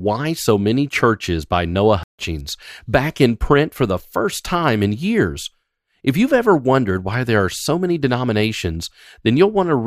Why So Many Churches by Noah Hutchings, back in print for the first time in years. If you've ever wondered why there are so many denominations, then you'll want to